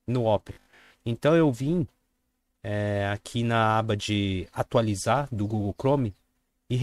no Opera. Então eu vim é, aqui na aba de atualizar do Google Chrome e